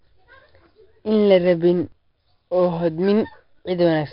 aan la rabin oo hodmin ciidda wanaagsan.